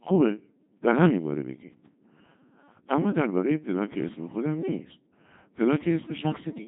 خوبه در همین باره بگید اما درباره پلاک اسم خودم نیست پلاک اسم شخص دیگه